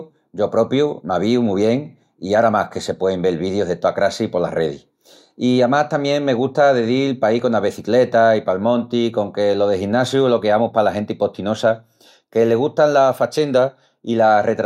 yo propiu m'avíu mu bien i ara más que se puein vel vidius de toa crassi polas redis. I amás tamién me gusta de dil paí cona becicleta i pal monti conque lo del ginasiu lo queamus pala genti postinosa que le gustan las fachendas i las